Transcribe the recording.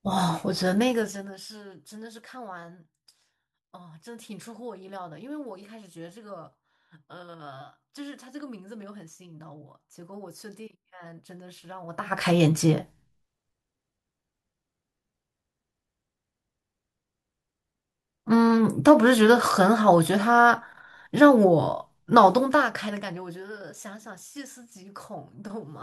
哇，我觉得那个真的是真的是看完，哦、真的挺出乎我意料的，因为我一开始觉得这个，呃，就是他这个名字没有很吸引到我，结果我去电影院真的是让我大开眼界。嗯，倒不是觉得很好，我觉得他让我脑洞大开的感觉，我觉得想想细思极恐，你懂吗？